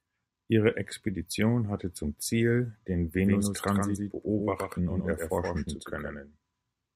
Ihre Expedition hatte zum Ziel, den Venustransit beobachten und erforschen zu können.